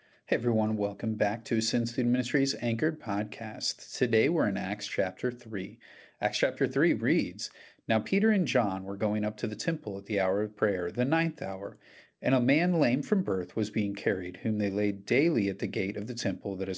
Hey everyone, welcome back to Ascend Student Ministries Anchored Podcast. Today we're in Acts chapter 3. Acts chapter 3 reads Now Peter and John were going up to the temple at the hour of prayer, the ninth hour, and a man lame from birth was being carried, whom they laid daily at the gate of the temple that is